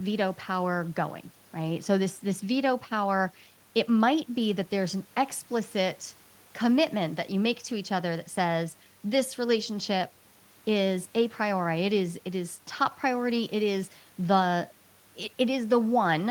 veto power going, right? So this this veto power, it might be that there's an explicit commitment that you make to each other that says this relationship is a priori it is it is top priority it is the it, it is the one